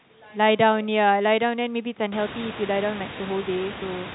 lie down ya lie down then maybe it's unhealthy if you lie down like the whole day so